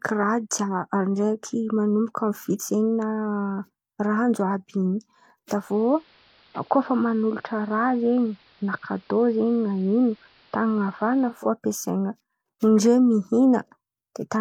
raha jia ndraiky manomboko am feedy izen̈y, na ranjo àby in̈y. De aviô koa, fa manolotra raha zen̈y, nakàdo zen̈y, na ino. Tan̈ana avan̈ana fo ampiasain̈a. Ny iray mihin̈a, de